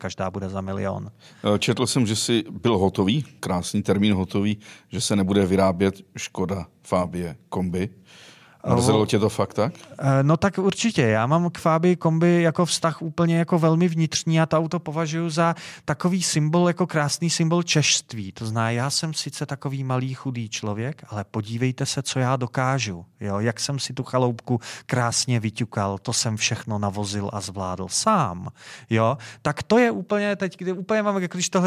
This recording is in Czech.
každá bude za milion. Eh, četl jsem, že si byl hotový, krásný termín hotový, že se nebude vyrábět Škoda Fabie kombi, Mrzelo tě to fakt tak? Eh, no tak určitě. Já mám k Fábi kombi jako vztah úplně jako velmi vnitřní a to auto považuji za takový symbol, jako krásný symbol češství. To zná, já jsem sice takový malý chudý člověk, ale podívejte se, co já dokážu. Jo, jak jsem si tu chaloupku krásně vyťukal, to jsem všechno navozil a zvládl sám. Jo, tak to je úplně teď, kdy úplně mám, jak když tohle